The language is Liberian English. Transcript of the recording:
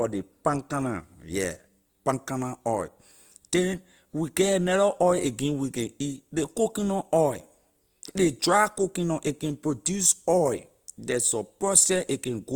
of ley palm kernel yeah palm kernel oil then we get another oil again we can eat ley coconut oil ley dry coconut a can produce oil the sor process a can go